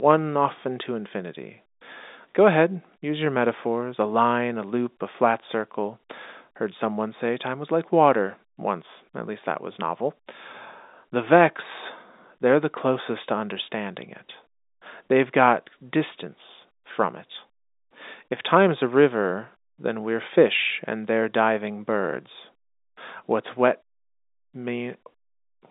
one off into infinity. Go ahead, use your metaphors a line, a loop, a flat circle. Heard someone say time was like water once, at least that was novel. The Vex, they're the closest to understanding it. They've got distance from it. If time's a river, then we're fish and they're diving birds. What's wet mean